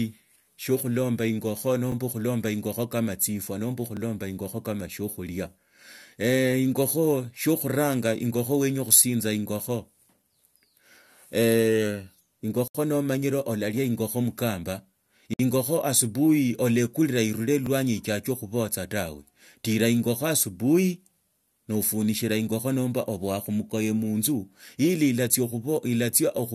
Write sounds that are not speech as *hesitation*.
shio khulomba ingokha nomba khulomba ingokho kama tsifwa nomba kama shiokhulia *hesitation* ingokho shiokhuranga ingokho wenya khusinza ingakho engokho nomanyile olalia ingokhobmukambi ingokho asubuhi oraekurira elwanyi etsiake khubatoa tawe tila ingokho asubuhi nofunishila ingokho nomba abaye khumukaye munzu ili ilatsa